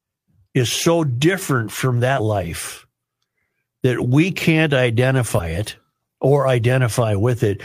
is so different from that life that we can't identify it or identify with it,